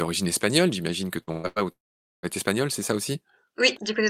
d'origine espagnole. J'imagine que ton papa ou est espagnol, c'est ça aussi Oui, du côté